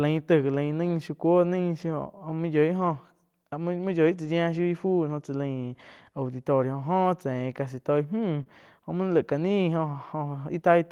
lain taih ga lain nain zhiu cuo nain zhiu, jóh main yoih óh, main yoih tsá yiah shíu íh jóh chá lain auditorio joh chein casi toi müh jo main laig ka ni oh íh tai